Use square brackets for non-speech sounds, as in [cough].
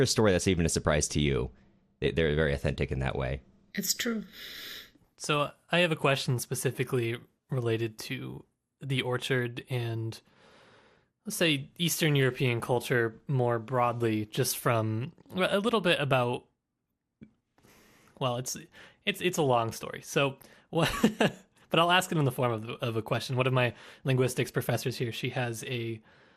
a story that's even a surprise to you. They, they're very authentic in that way. It's true. So I have a question specifically related to the orchard and let's say Eastern European culture more broadly, just from a little bit about. Well, it's it's it's a long story. So [laughs] what but I'll ask it in the form of, of a question. One of my linguistics professors here, she has a